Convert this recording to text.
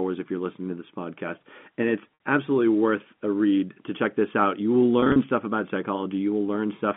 wars if you're listening to this podcast and it's absolutely worth a read to check this out you will learn stuff about psychology you will learn stuff